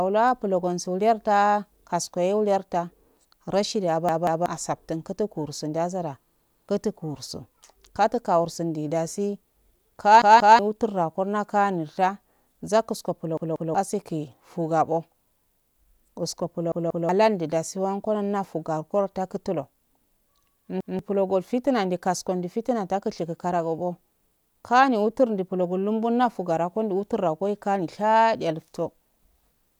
ah bulogonse warda karsoye whiyoida rashidu abanda asaftin kutukusundi yazara kutukurso katu kawursundi dasi kannani utaka kurna kanide zakurso plogulum paseki sugabo ngosko plogum halandi dasi wanko nan nafaga gorotaku tulo unsiplogol fituna nde kasko ndi fituna ndekaskondo fitna tabuchita karagobe kani utur bulungu munna fugurabo wutanagoi koni utur bulongu munna fugarabo wutar nagoi komi shadiya lufto